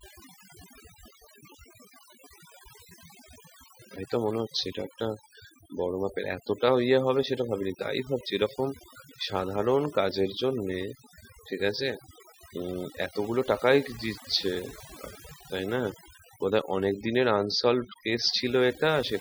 তাই তো মনে হচ্ছে এটা একটা বড় মাপের এতটা ইয়ে হবে সেটা ভাবিনি তাই ভাবছি এরকম সাধারণ কাজের জন্যে ঠিক আছে উম এতগুলো টাকাই কি দিচ্ছে আহ, তাই না বোধহয় অনেক দিনের আনসলভড কেস ছিল এটা সেখান